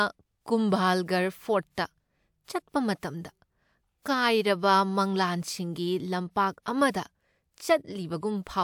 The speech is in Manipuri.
ꯀꯨꯝꯚꯥꯜꯒꯔ ꯐꯣꯔꯠꯇ ꯆꯠꯄ ꯃꯇꯝꯗ ꯀꯥꯏꯔꯕ ꯃꯪꯂꯥꯟꯁꯤꯡꯒꯤ ꯂꯝꯄꯥꯛ ꯑꯃꯗ ꯆꯠꯂꯤꯕꯒꯨꯝ